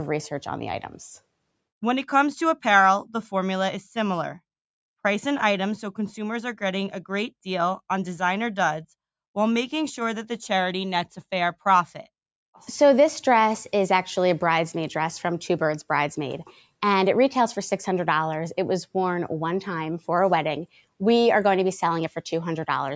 research on the items. When it comes to apparel, the formula is similar. Price an item so consumers are getting a great deal on designer duds while making sure that the charity nets a fair profit. So this dress is actually a bridesmaid dress from Two Birds Bridesmaid, and it retails for $600. It was worn one time for a wedding. We are going to be selling it for $200